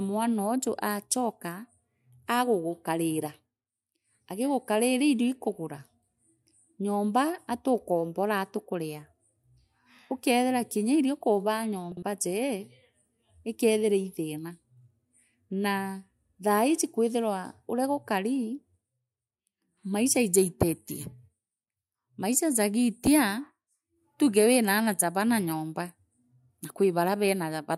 mwanooju aachoka aagugukariira agigukarira irio ii kugura nyoomba aatukombora atukurio ukaathira kirya irio kubaa nyomba jee ikeethira ii thina naa thaiji kwithirwa uria gukari Maisha ijaititie maisa jagutia tugo wiina ana ja bana nyomba na kwi baria beera